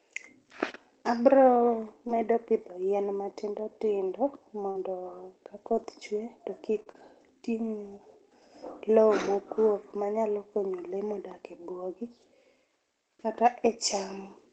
Abro medo pidho yien matindo tindo mondo koth chwe to kik ting' loo mokuok manyalo kunyo lee modak e buogi kata e cham